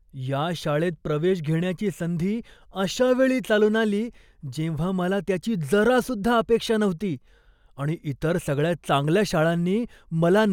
या शाळेत प्रवेश घेण्याची संधी अशावेळी चालून आली जेव्हा मला त्याची जरासुद्धा अपेक्षा नव्हती आणि इतर सगळ्या चांगल्या शाळांनी मला